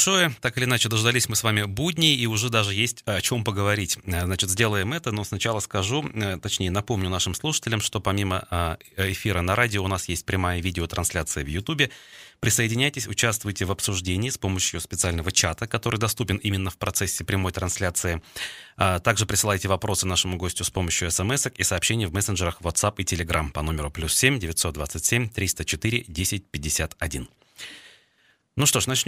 большое. Так или иначе, дождались мы с вами будней, и уже даже есть э, о чем поговорить. Э, значит, сделаем это, но сначала скажу, э, точнее, напомню нашим слушателям, что помимо а, эфира на радио у нас есть прямая видеотрансляция в Ютубе. Присоединяйтесь, участвуйте в обсуждении с помощью специального чата, который доступен именно в процессе прямой трансляции. А, также присылайте вопросы нашему гостю с помощью смс и сообщений в мессенджерах WhatsApp и Telegram по номеру плюс 7 927 304 1051. Ну что ж, начнем